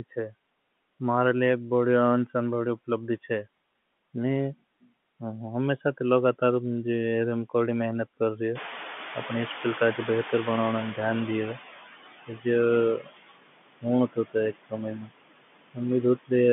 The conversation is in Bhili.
छे लिए एक बड़ी अंचान बड़ी उपलब्धि छे। में साथ लगातार कोड़ी मेहनत कर रहे हैं स्कुल। काज बेहतर बनावन ध्यान दियें अपने समय में हूँ। थो था जो हूँ थो समय